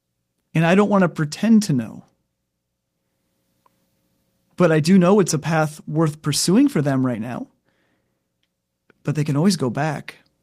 and I don't want to pretend to know. But I do know it's a path worth pursuing for them right now. But they can always go back.